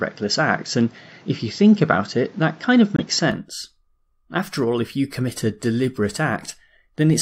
reckless acts, and if you think about it, that kind of makes sense. After all, if you commit a deliberate act, then it